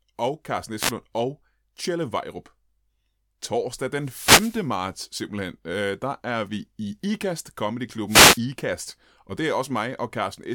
og Carsten Eskelund, og Tjelle Vejrup torsdag den 5. marts simpelthen, øh, der er vi i IKAST, Comedy IKAST. Og det er også mig og Carsten